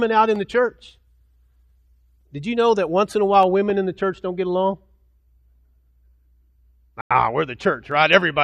out in the church did you know that once in a while women in the church don't get along? Ah, we're the church, right? Everybody